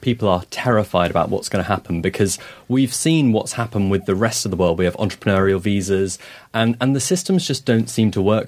people are terrified about what's going to happen because we've seen what's happened with the rest of the world. We have entrepreneurial visas, and, and the systems just don't seem to work